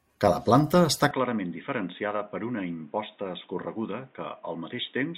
Cada planta està clarament diferenciada per una imposta escorreguda que, al mateix temps,